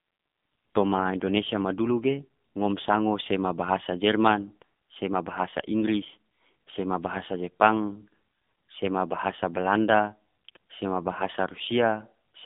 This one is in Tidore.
toma indonesia madulu ge ngom sango sema bahasa jerman, sema bahasa inggris, sema bahasa jepang, sema bahasa balanda, sema bahasa rusia,